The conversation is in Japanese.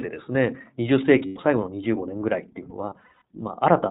てですね、20世紀最後の25年ぐらいっていうのは、まあ、新たな